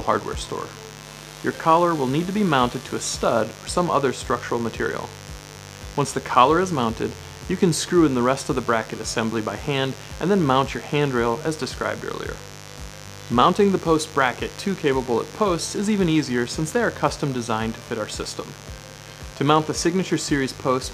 hardware store. Your collar will need to be mounted to a stud or some other structural material. Once the collar is mounted, you can screw in the rest of the bracket assembly by hand and then mount your handrail as described earlier. Mounting the post bracket to cable bullet posts is even easier since they are custom designed to fit our system. To mount the Signature Series post